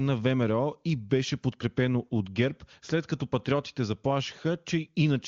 на ВМРО и беше подкрепено от ГЕРБ, след като патриотите заплашиха, че иначе